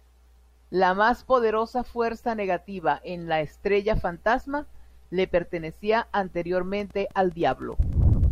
La más poderosa fuerza negativa en la Estrella Fantasma, le pertenecía anteriormente al diablo.